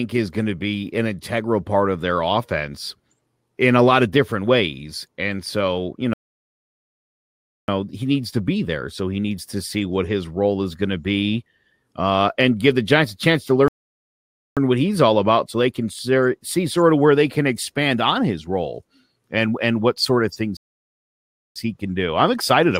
is going to be an integral part of their offense in a lot of different ways. And so, you know, he needs to be there. So he needs to see what his role is going to be uh, and give the Giants a chance to learn what he's all about so they can ser- see sort of where they can expand on his role and, and what sort of things he can do. I'm excited